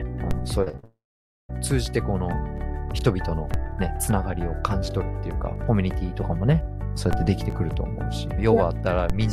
あのそうやっ通じてこの人々のね、つながりを感じ取るっていうか、コミュニティとかもね、そうやってできてくると思うし、要はあったらみん